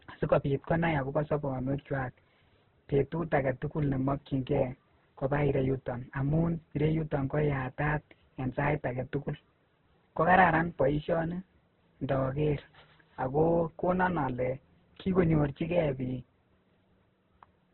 asikobit konai akobo sobonwekwak betut aketukul nemokying'e kobaa ireyuton amun ireyuton koyatat en sait aketukul, ko kararan boishoni ndoker ak ko konin olee kikonyorchike biik